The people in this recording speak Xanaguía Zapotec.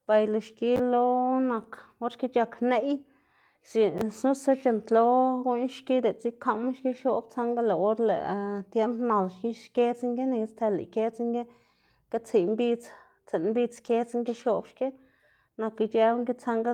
bay lo xki lo nak or xki c̲h̲ak neꞌy si xnusa c̲h̲uꞌnntlo guꞌn xki diꞌltsa ikaꞌma xki xoꞌb tsaꞌnga or lëꞌ tiemb nal xki xkedz guꞌn ki, nika stsela ikedz guꞌn ki, ti tsiꞌ mbidz tsiꞌn mbidz skedz guꞌn ki xoꞌb xki nak ic̲h̲ë guꞌn ki tsaꞌnga